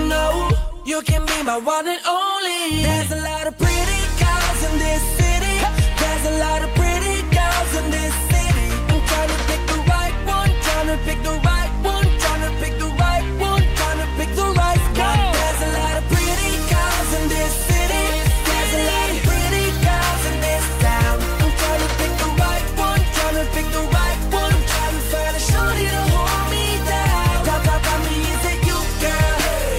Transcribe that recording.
know You can be my one and only There's a lot of pretty girls in this city There's a lot of